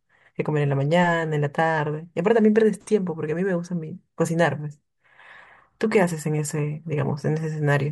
qué comer en la mañana, en la tarde. Y aparte también pierdes tiempo, porque a mí me gusta mi, cocinar, pues. ¿Tú qué haces en ese, digamos, en ese escenario?